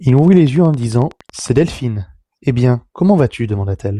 Il ouvrit les yeux en disant :, C'est Delphine ! Eh ! bien, comment vas-tu ? demanda-t-elle.